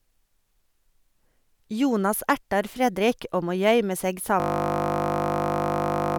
Jonas ertar Fredrik, og må gøyme seg saman